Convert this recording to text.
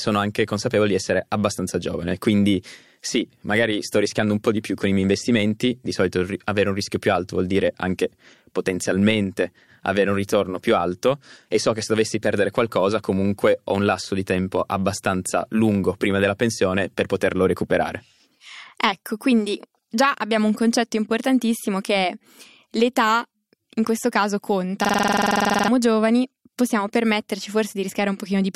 sono anche consapevole di essere abbastanza giovane, quindi sì, magari sto rischiando un po' di più con i miei investimenti, di solito ri- avere un rischio più alto vuol dire anche potenzialmente avere un ritorno più alto e so che se dovessi perdere qualcosa comunque ho un lasso di tempo abbastanza lungo prima della pensione per poterlo recuperare. Ecco, quindi già abbiamo un concetto importantissimo che è l'età in questo caso conta, siamo giovani possiamo permetterci forse di rischiare un pochino di